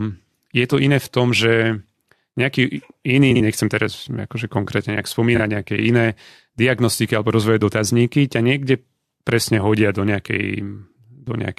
je to iné v tom, že nejaký iný, nechcem teraz akože konkrétne nejak spomínať, nejaké iné diagnostiky alebo rozvoje dotazníky ťa niekde presne hodia do nejakej do